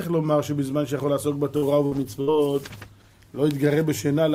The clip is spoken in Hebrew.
לומר שבזמן שיכול לעסוק בתורה ובמצוות לא יתגרה בשינה